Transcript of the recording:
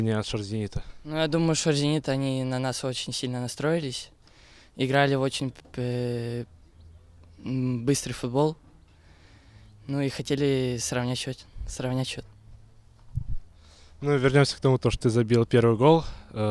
от Шарзенита? Ну, я думаю, Шарзенит, они на нас очень сильно настроились играли в очень э, быстрый футбол. Ну и хотели сравнять счет. Сравнять счет. Ну, вернемся к тому, то, что ты забил первый гол. Э,